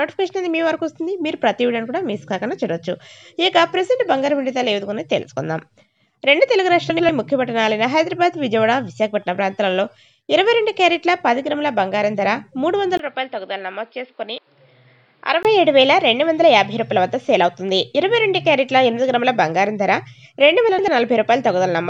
notification అనేది మీ వరకు వస్తుంది మీరు ప్రతి వీడియోని కూడా మిస్ కాకుండా చూడొచ్చు ఇక ప్రెసెంట్ బంగారం విడుదల ఎదుగునే తెలుసుకుందాం రెండు తెలుగు రాష్ట్రాల్లోని ముఖ్య పట్టణాలైన హైదరాబాద్ విజయవాడ విశాఖపట్నం ప్రాంతాలలో ఇరవై రెండు క్యారెట్ల పది గ్రాముల బంగారం ధర మూడు వందల రూపాయల తగ్గుదల నమోదు చేసుకుని అరవై ఏడు వేల రెండు వందల యాభై రూపాయల వద్ద సేల్ అవుతుంది ఇరవై రెండు క్యారెట్ల ఎనిమిది గ్రాముల బంగారం ధర రెండు వందల నలభై రూపాయలు తగుదల నమోదు